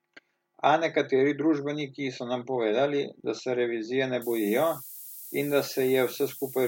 A nekateri družbeniki so nam povedali, da se revizije ne bojijo in da se je vse skupaj